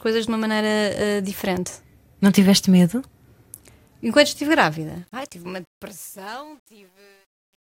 coisas de uma maneira uh, diferente. Não tiveste medo? enquanto estive grávida. Ai, tive uma depressão, tive